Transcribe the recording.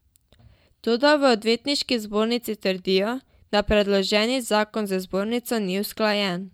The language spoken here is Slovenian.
Toda v odvetniški zbornici trdijo, da predloženi zakon z zbornico ni usklajen.